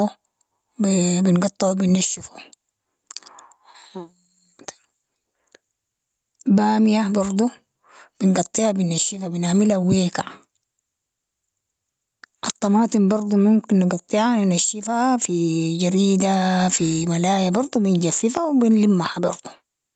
بنقطعو بنشفو، بامية برضو بنقطعها بنشفها، بنعملها ويكة، الطماطم برضو ممكن نقطعها ينشفها في جريدة في ملاية برضو بنجففها و بنلمها برضو.